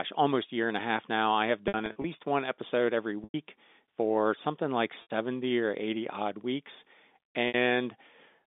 almost year and a half now. I have done at least one episode every week for something like 70 or 80 odd weeks and